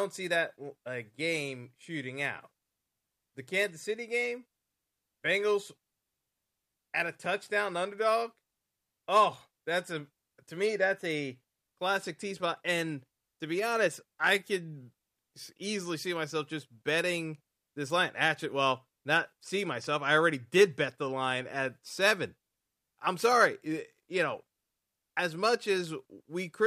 don't see that uh, game shooting out. The Kansas City game, Bengals at a touchdown underdog. Oh, that's a to me, that's a classic T spot. And to be honest, I could easily see myself just betting this line. Actually, well, not see myself. I already did bet the line at seven. I'm sorry. You know, as much as we